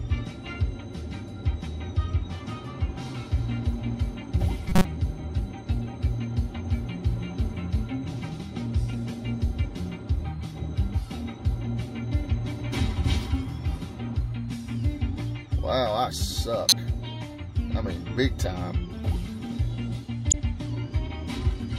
Wow, I suck. I mean, big time.